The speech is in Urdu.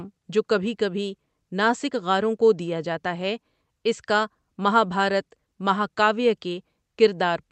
جو کبھی کبھی ناسک غاروں کو دیا جاتا ہے اس کا مہابھارت مہاکاویہ کے کردار